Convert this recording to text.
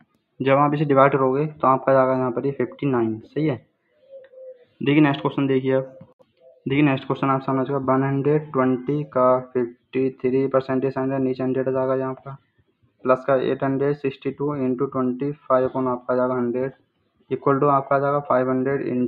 जब आप इसे डिवाइड करोगे तो आपका जाएगा यहाँ पर ये फिफ्टी नाइन सही है देखिए नेक्स्ट क्वेश्चन देखिए आप देखिए नेक्स्ट क्वेश्चन आप समझ गए वन हंड्रेड ट्वेंटी का फिफ्टी थ्री परसेंटेज आएगा नीचे हंड्रेड आ जाएगा यहाँ आपका प्लस का eight hundred sixty two into twenty five कौन आपका जाएगा हंड्रेड इक्वल टू आपका आ जाएगा फाइव हंड्रेड